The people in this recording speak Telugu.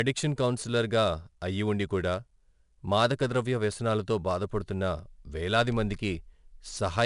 అడిక్షన్ కౌన్సిలర్గా అయి ఉండి కూడా, మాదకద్రవ్య వ్యసనాలతో బాధపడుతున్న వేలాది మందికి సహాయం